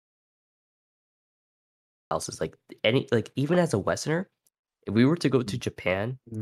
houses. Like any, like even as a Westerner, if we were to go to mm. Japan mm.